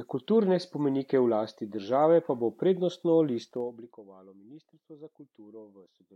Za kulturne spomenike v lasti države pa bo prednostno listo oblikovalo ministrstvo za kulturo v